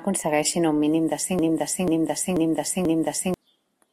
aconsegueixin un mínim de cinc